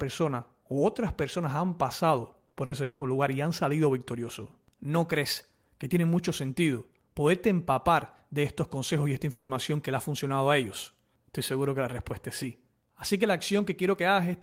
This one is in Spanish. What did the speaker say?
persona u otras personas han pasado por ese lugar y han salido victoriosos. ¿No crees que tiene mucho sentido poderte empapar de estos consejos y esta información que le ha funcionado a ellos? Estoy seguro que la respuesta es sí. Así que la acción que quiero que hagas esta